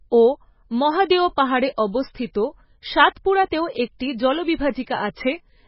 ও মহাদেও পাহাড়ে অবস্থিত সাতপুরাতেও একটি জলবিভাজিকা আছে,